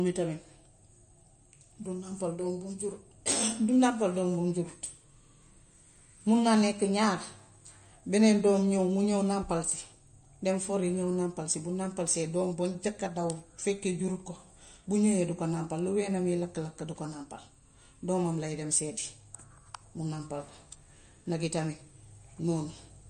itamit du nàmpal doom bum jurut du nàmpal doom bum jurut. Mun na nekk ñaar, beneen doom ñow, mu ñów nàmpal si, dem fori ñów nàmpal si. Bu nàmpalsee doom ba njëkk a daw, fekkee jurut ko, bu ñówee du ko nàmpal. Lu weenam yi lakk lakk du ko nàmpal. Doomam lay dem seeti mu nàmpal ko. Nag itamit noonu,